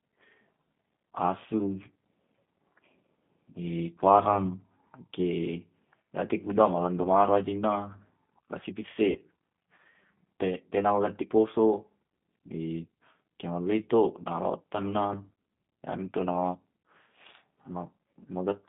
asu, kuarang, ke yate kuda marara ajenna. malase pisse tenaullei poso. Kemallaeto arutana antu na